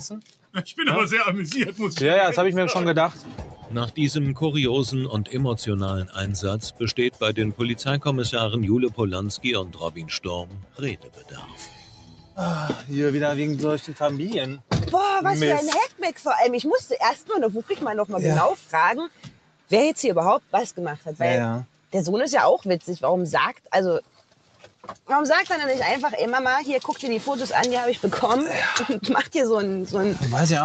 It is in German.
Ich bin ja? aber sehr amüsiert, muss ich Ja, ja, das habe ich mir schon gedacht. Nach diesem kuriosen und emotionalen Einsatz besteht bei den Polizeikommissaren Jule Polanski und Robin Sturm Redebedarf. Ah, hier wieder wegen solchen Familien. Boah, was Mist. für ein Hackback vor allem. Ich musste erstmal noch wirklich mal noch mal ja. genau fragen, wer jetzt hier überhaupt was gemacht hat. Weil ja, ja. der Sohn ist ja auch witzig. Warum sagt, also Warum sagt er nicht einfach, ey Mama, hier guck dir die Fotos an, die habe ich bekommen und macht hier so ein, so ein. Weiß ich auch